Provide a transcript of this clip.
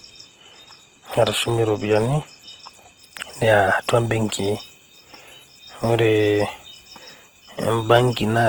atushumie naa atua imbeenkii